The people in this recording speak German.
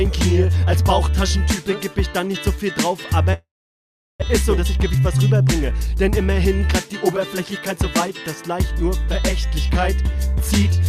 reinknie. Als Bauchtaschentype geb ich dann nicht so viel drauf, aber ist so, dass ich Gewicht was rüberbringe. Denn immerhin kratzt die Oberflächlichkeit so weit, dass leicht nur Verächtlichkeit zieht,